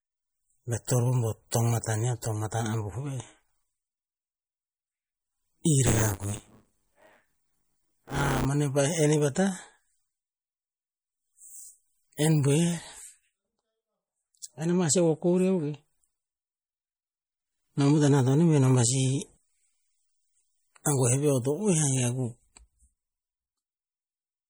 be torop bua tong matania tong matane mabuh veh, i rakah ko vui. A maneh pa'he enn i po tah, enn buer, enn maseu kokorio neh. Nom bata nam enom pasi ahgue ve'eo to oeh ih ahik akuk.